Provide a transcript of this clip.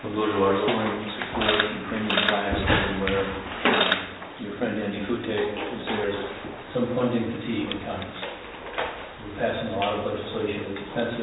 дуже важлива. funding fatigue We're passing a lot of legislation that's